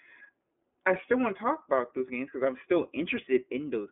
I still want to talk about those games cuz I'm still interested in those